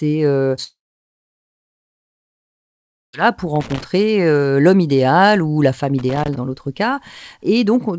c'est euh, soit cela, pour rencontrer euh, l'homme idéal ou la femme idéale dans l'autre cas. Et donc